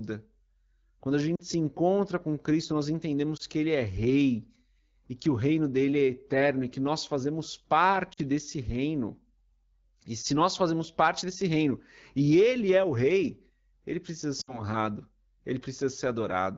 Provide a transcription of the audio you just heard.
muda. Quando a gente se encontra com Cristo, nós entendemos que Ele é Rei e que o reino dele é eterno e que nós fazemos parte desse reino. E se nós fazemos parte desse reino e Ele é o Rei, Ele precisa ser honrado, Ele precisa ser adorado.